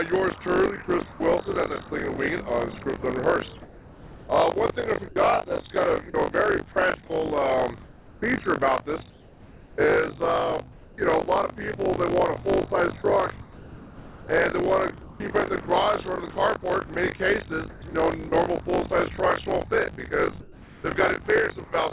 yours truly, Chris Wilson, as I sling it, wing it, unscripted, unrehearsed. Uh, one thing I forgot that's got a you know a very practical um, feature about this is, uh, you know, a lot of people, they want a full-size truck and they want to keep it in the garage or under the carport. In many cases, you know, normal full-size trucks won't fit because they've got a clearance of about